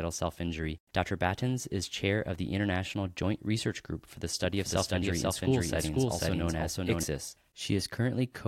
self injury. Dr. Baetens is chair of the International Joint Research Group for the Study of Self Injury in School Settings, also known as ICSES. She is currently co